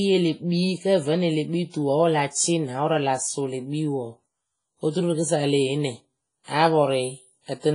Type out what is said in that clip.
e le kpii kǝ́ vǝ́ nɨŋ e le kpii tuwǝ wǝ́ wɨ la cɩɩ naawʊrǝ la sʊʊ le kpii wɨ wǝǝ oturu rɨkɨsa e leh yee nɛ? A pɔrʊ yɨ ǝ tɨnɨ